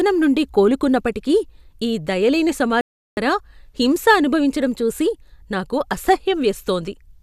నుండి కోలుకున్నప్పటికీ, ఈ దయలేని సమాజం ద్వారా హింస అనుభవించడం చూసి నాకు అసహ్యం వేస్తోంది.